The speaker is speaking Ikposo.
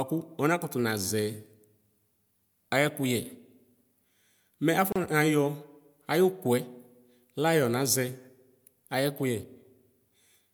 bʋakʋ ɔnakʋtʋ nazɛ ayɛkuyɛ